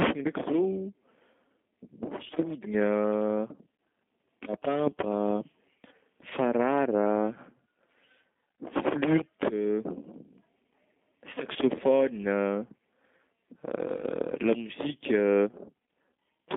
ndraiky zao sodigna, babampa, farara, flute, saxophone lamozika,